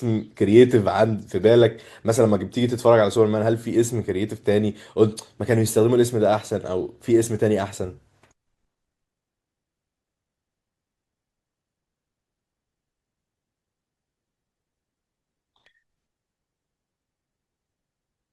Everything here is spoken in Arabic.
اسم كرييتيف عند في بالك مثلا لما بتيجي تتفرج على سوبرمان هل في اسم كرييتيف تاني قلت ما كانوا يستخدموا الاسم ده احسن او في اسم تاني احسن